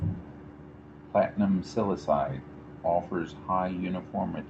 Platinum silicide offers high uniformity